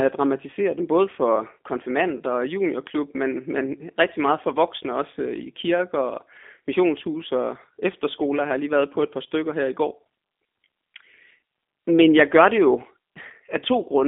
jeg dramatiserer dem, både for konfirmand og juniorklub, men, men rigtig meget for voksne også øh, i kirker og missionshus og efterskoler, har jeg lige været på et par stykker her i går. Men jeg gør det jo af to grunde,